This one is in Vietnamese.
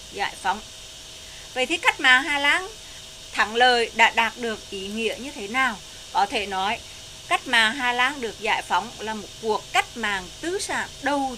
giải phóng vậy thì cách mạng Hà Lan thắng lợi đã đạt được ý nghĩa như thế nào có thể nói cách mạng Hà Lan được giải phóng là một cuộc cách mạng tứ sản đầu